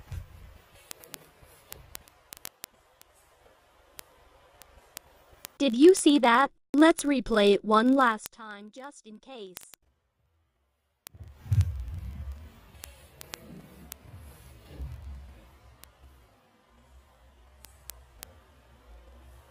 Did you see that? Let's replay it one last time just in case.